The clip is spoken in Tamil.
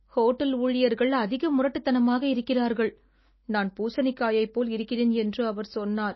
ஹோட்டல் ஊழியர்கள் அதிக முரட்டுத்தனமாக இருக்கிறார்கள். நான் பூசணிக்காயைப் போல் இருக்கிறேன் என்று அவர் சொன்னார்.